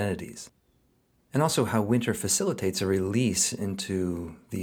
identities, and also how winter facilitates a release into the